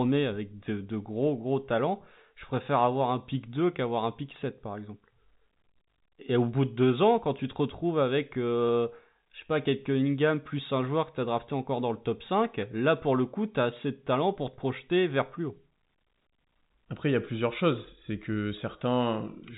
avec de, gros gros talents, je préfère avoir un pic 2 qu'avoir un pic 7 par exemple. Et au bout de deux ans, quand tu te retrouves avec, euh, je sais pas, quelques gamme plus un joueur que tu as drafté encore dans le top 5, là pour le coup, tu as assez de talent pour te projeter vers plus haut. Après, il y a plusieurs choses. C'est que certains, je